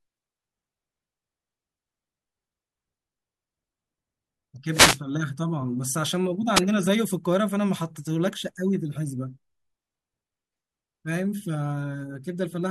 كبده الفلاح طبعا بس عشان موجود عندنا زيه في القاهره فانا ما حطيتهولكش قوي في الحسبه فاهم فكبده الفلاح